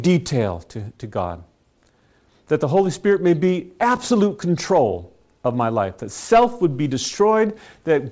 detail to, to God. That the Holy Spirit may be absolute control of my life, that self would be destroyed, that